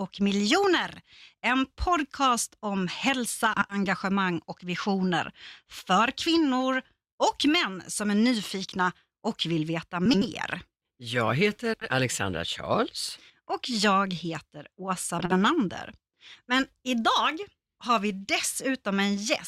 och miljoner. En podcast om hälsa, engagemang och visioner för kvinnor och män som är nyfikna och vill veta mer. Jag heter Alexandra Charles. Och jag heter Åsa Branander. Men idag har vi dessutom en gäst.